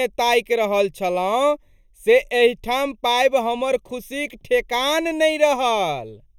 ताकि रहल छलहुँ से एहिठाम पाबि हमर खुसीक ठेकान नहि रहल।